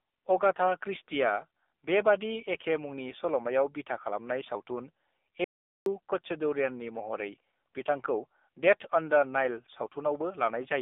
Agatha क्रिस्टीआ बेबादि एखे मुंनि सल'मायाव बिथा खालामनाय सावथुन कच्छदौरियाननि महरै बिथांखौ डेथ अन द नाइल सावथुनावबो लानाय